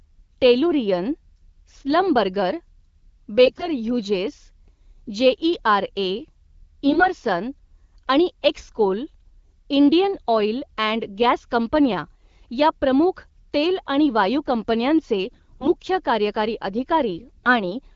Tellurian, Schlumberger, Baker Hughes, JERA, Emerson आणि X Coal, Indian Oil and gas कंपन्या या प्रमुख तेल आणि वायू कंपन्यांचे मुख्य कार्यकारी अधिकारी आणि